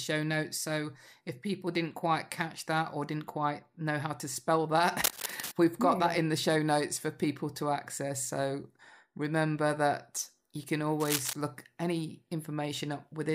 show notes. So if people didn't quite catch that or didn't quite know how to spell that, we've got yeah. that in the show notes for people to access. So remember that you can always look any information up within